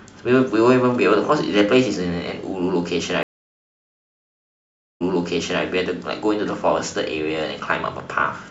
we won't we won't even be able to because that place is a an ulu location I we have to like go into a forested area and climb up a path